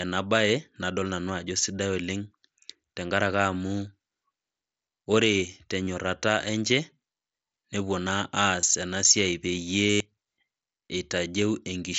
ena baye nadol nanu ajo sidai oleng' tenkaraki amu ore tenyorata enye, nepuo naa aas ena siai peyie eitajeu enkishui